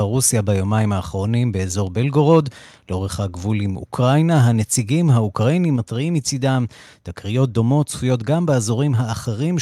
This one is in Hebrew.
רוסיה ביומיים האחרונים באזור בלגורוד, לאורך הגבול עם אוקראינה. הנציגים האוקראינים מתריעים מצידם, תקריות דומות צפויות גם באזורים האחרים